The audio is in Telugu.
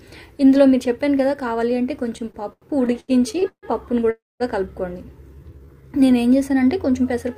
ఇందులో మీరు చెప్పాను కదా కావాలి అంటే కొంచెం పప్పు ఉడికించి పప్పును కూడా కలుపుకోండి నేనేం చేశానంటే కొంచెం పెసరపప్పు